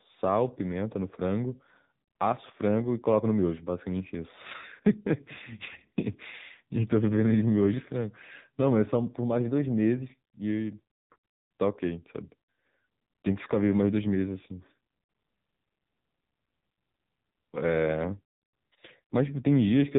sal, pimenta no frango, asso o frango e coloco no miojo, basicamente isso. E tô vivendo de miojo e frango. Não, mas só por mais dois meses e tá ok, sabe? Tem que ficar vivo mais dois meses assim. É. Mas tipo, tem dias que eu